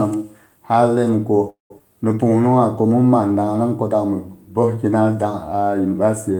nammu ha laiyim ko pung mungha min mai dangnang pan ku dangmi boes kina a university ye